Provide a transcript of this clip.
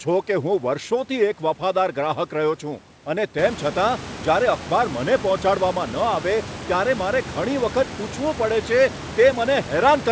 છો કે હું વર્ષોથી એક વફાદાર ગ્રાહક રહ્યો છું, અને તેમ છતાં જ્યારે અખબાર મને પહોંચાડવામાં ન આવે ત્યારે મારે ઘણી વખત પૂછવું પડે છે. તે મને હેરાન